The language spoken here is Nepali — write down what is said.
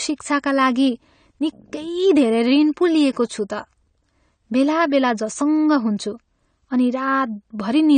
शिक्षाका लागि निक्कै धेरै ऋण पो लिएको छु त। बेलाबेला झसङ्ग हुन्छु अनि रातभरि